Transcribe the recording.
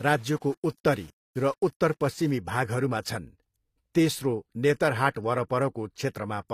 राज्यको उत्तरी र उत्तर पश्चिमी भागहरूमा छन्, तेस्रो नेतरहाट वरपरको क्षेत्रमा